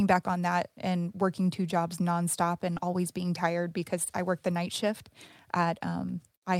back on that and working two jobs nonstop and always being tired because I worked the night shift at um,